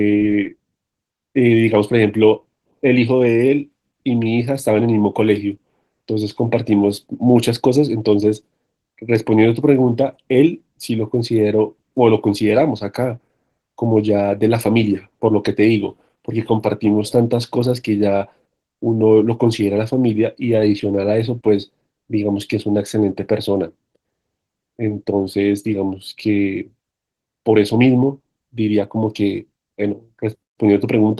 eh, eh, digamos, por ejemplo, el hijo de él y mi hija estaban en el mismo colegio, entonces compartimos muchas cosas, entonces, respondiendo a tu pregunta, él sí lo considero, o lo consideramos acá, como ya de la familia, por lo que te digo, porque compartimos tantas cosas que ya uno lo considera la familia y adicional a eso, pues, digamos que es una excelente persona, entonces, digamos que por eso mismo, diría como que, bueno, respondiendo a tu pregunta,